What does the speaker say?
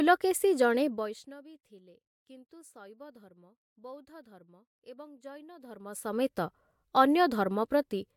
ପୁଲକେଶୀ ଜଣେ ବୈଷ୍ଣବୀ ଥିଲେ, କିନ୍ତୁ ଶୈବ ଧର୍ମ, ବୌଦ୍ଧ ଧର୍ମ ଏବଂ ଜୈନ ଧର୍ମ ସମେତ ଅନ୍ୟ ଧର୍ମ ପ୍ରତି